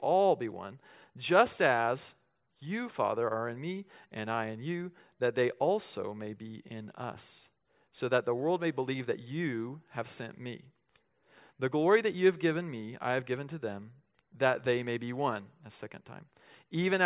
all be one, just as you, Father, are in me, and I in you, that they also may be in us, so that the world may believe that you have sent me. The glory that you have given me, I have given to them, that they may be one, a second time, even